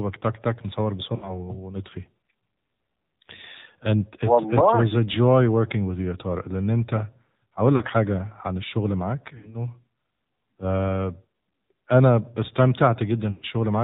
دوبك تك تك نصور بسرعه ونطفي and it, it was a joy working with you يا طارق لان انت هقول لك حاجه عن الشغل معاك انه uh, انا بستمتعت جدا الشغل